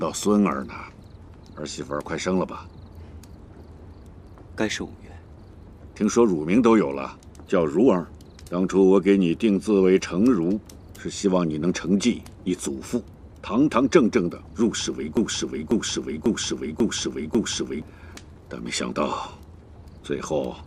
到孙儿呢，儿媳妇快生了吧？该是五月。听说乳名都有了，叫如儿。当初我给你定字为成如，是希望你能成继以祖父堂堂正正的入仕为官，但没想到，最后